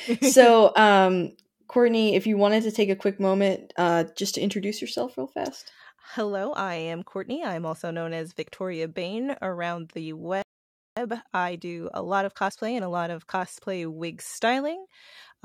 so, um, Courtney, if you wanted to take a quick moment uh, just to introduce yourself real fast. Hello, I am Courtney. I'm also known as Victoria Bain around the web. I do a lot of cosplay and a lot of cosplay wig styling.